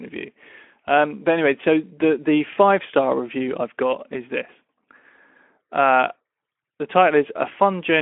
of view. Um, but anyway, so the, the five star review I've got is this. Uh, the title is "A Fun Journey